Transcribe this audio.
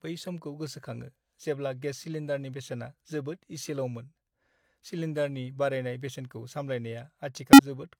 बै समखौ गोसोखाङो जेब्ला गेस सिलिन्डारनि बेसेना जोबोद इसेल'मोन। सिलिन्डारनि बारायनाय बेसेनखौ सामलायनाया आथिखालाव जोबोद